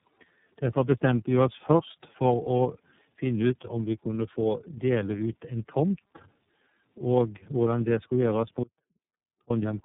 Derfor bestemte vi oss først for å finne ut om vi kunne få dele ut en tomt, og hvordan det skulle gjøres Trondhjem